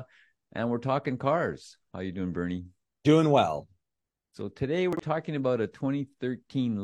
and we're talking cars. How you doing, Bernie? Doing well. So today we're talking about a 2013